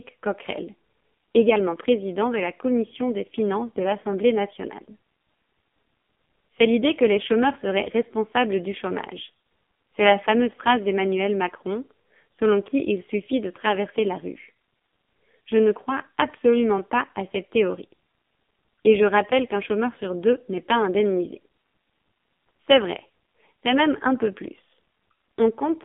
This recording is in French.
Coquerel, également président de la Commission des finances de l'Assemblée nationale. C'est l'idée que les chômeurs seraient responsables du chômage. C'est la fameuse phrase d'Emmanuel Macron, selon qui il suffit de traverser la rue je ne crois absolument pas à cette théorie. Et je rappelle qu'un chômeur sur deux n'est pas indemnisé. C'est vrai, c'est même un peu plus. On compte